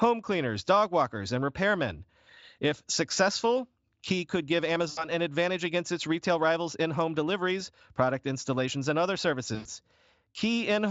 home cleaners, dog walkers, and repairmen. If successful, Key could give Amazon an advantage against its retail rivals in home deliveries, product installations, and other services. Key in